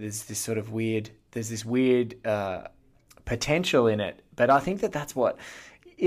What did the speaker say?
there's this sort of weird there's this weird uh, potential in it but I think that that's what